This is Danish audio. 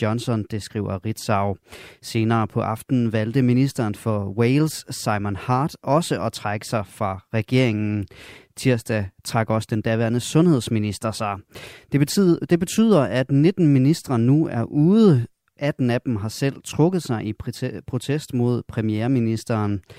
Johnson, det skriver Ritzau. Senere på aftenen valgte ministeren for Wales, Simon Hart, også at trække sig fra regeringen. Tirsdag trak også den daværende sundhedsminister sig. Det betyder, det betyder at 19 ministre nu er ude 18 af dem har selv trukket sig i protest mod premierministeren.